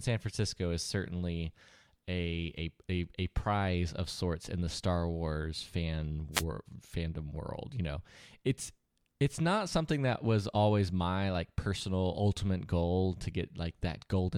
San Francisco is certainly a, a a, a prize of sorts in the Star Wars fan wor- fandom world. You know, it's it's not something that was always my like personal ultimate goal to get like that golden